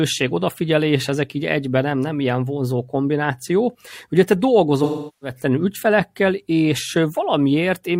odafigyelés, ezek így egyben nem, nem ilyen vonzó kombináció. Ugye te dolgozol közvetlenül ügyfelekkel, és valamiért én